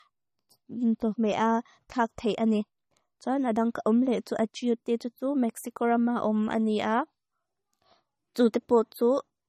tu mea tak te ani. Tuan, adangat om le tu, achiu te tu tu, Mexico rama om ania, tu te potu,